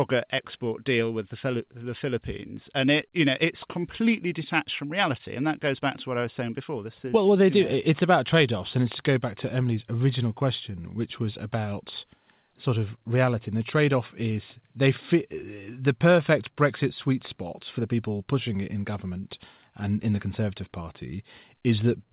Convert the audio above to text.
yogurt export deal with the the Philippines, and it's you know it's completely detached from reality, and that goes back to what I was saying before. This is well, well, they do. Know. It's about trade offs, and it's to go back to Emily's original question, which was about sort of reality. And the trade off is they fit the perfect Brexit sweet spot for the people pushing it in government and in the Conservative Party is that